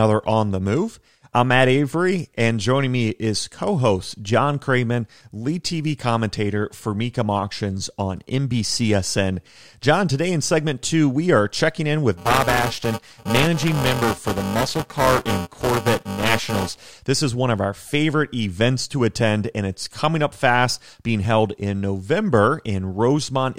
another On the Move. I'm Matt Avery, and joining me is co host John Kraman, lead TV commentator for Mecum Auctions on NBCSN. John, today in segment two, we are checking in with Bob Ashton, managing member for the Muscle Car and Corvette Nationals. This is one of our favorite events to attend, and it's coming up fast, being held in November in Rosemont,